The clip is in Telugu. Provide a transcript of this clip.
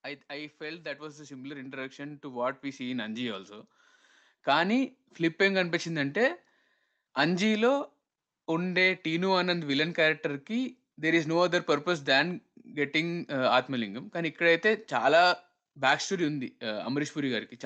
I I felt that was the similar introduction to what we see in Anji also కానీ ఫ్లిప్ ఏం కనిపించిందంటే అంజీలో ఉండే టీను ఆనంద్ విలన్ క్యారెక్టర్కి there is no other purpose than getting Atmalingam కానీ ఇక్కడైతే చాలా బ్యాక్ స్టోరీ ఉంది అమరీష్ uh, పురి గారికి